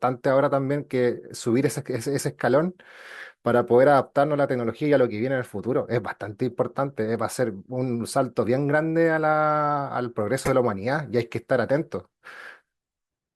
ahora también que subir ese ese- ese escalón para poder adaptarnos a la tecnología y a lo que viene en el futuro. Es bastante importante, eh, va a ser un salto bien grande a la- al progreso de la humanidad y hay que estar atentos.